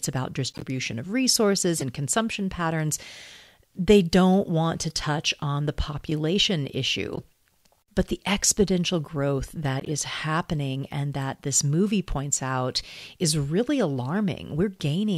about distribution of resources and consumption patterns. They don't want to touch on the population issue. But the exponential growth that is happening and that this movie points out is really alarming. We're gaining